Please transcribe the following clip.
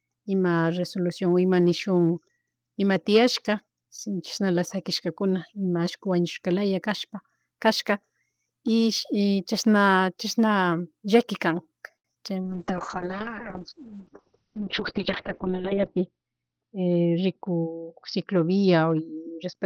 ima resolucion o ima nishun ima tiyashka chashnala shakishkakuna, ima allku wañushkayala kashpa, kashka y chashna chashna llaki kan chaymunta ojala shukti llacktakunalayapi riku ciclo via o respeto